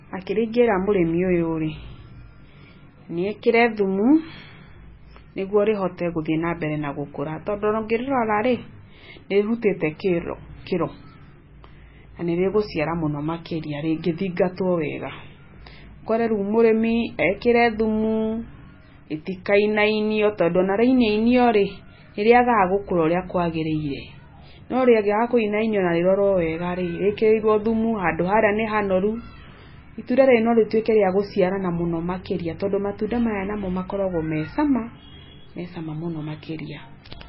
na kĩrĩa ingĩra mũrĩmi ũyũ rĩ, nĩ ekĩre thumũ, nĩguo rĩhote gũthiĩ nambere na gũkũra. Tondũ ona ũngĩrĩrorarĩ, rĩtirutĩte kĩro. Nanĩĩrĩgũciara wega makĩria rĩngĩthingatwo wega. Ũkore riũ mũrĩmi ekĩre thumũ, rĩtikainainio, tondũ ona rĩainainio nĩriagaga gũkũra ũrĩa kwagĩrĩire. No ona rĩinainio no rĩage kũrorwo wega rĩ , rĩkĩrĩirwo thumu, handũ harĩa nĩhanoru, itunda rĩrĩ norĩkorwo rĩrĩagũciarana mũno makĩria, tondũ matunda maya namo makoragwo mecama, macama mũno makĩria.